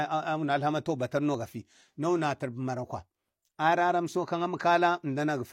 ci ma batana dachi dalhichi ma bato. Na auna tərbi marakwa, araramso kaŋ amakala əmdan na gafuduk